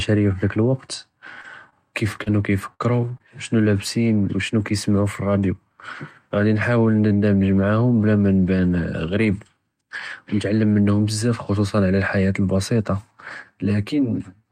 לִבַּשַרִיַּה קֻדַּאם לְוַקְת، כִּיף כַּאנוּ כִּיפְכְּרוּ، וּשְנוּ לַאבְּסִין، וּשְנוּ כַּאנוּ יִסְמְעוּ פְּרַאדְיוֹ، עַאדִי נְחַאוֶול נְנְדַאמֶג׳ מַעַאהֻם، בְּלַא מַנְבַּאן עְ׳רִיבּ، נְתְעַלַּם מִנְהֻם בְּזַאף חְ׳צוּסַן עלא לְחְיַאה לְבְּסִיטַה، לַכִּן